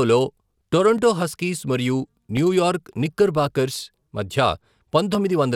Toronto Huskies మరియు New York Knickerbockers మధ్య పంతొమ్మిది వందల